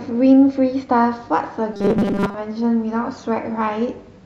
win free stuff what's a gaming convention without swag right